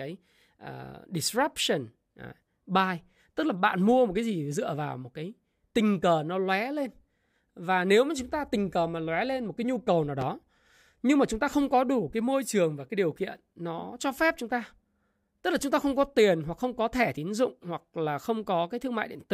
cái uh, disruption uh, buy tức là bạn mua một cái gì dựa vào một cái tình cờ nó lóe lên và nếu mà chúng ta tình cờ mà lóe lên một cái nhu cầu nào đó nhưng mà chúng ta không có đủ cái môi trường và cái điều kiện nó cho phép chúng ta tức là chúng ta không có tiền hoặc không có thẻ tín dụng hoặc là không có cái thương mại điện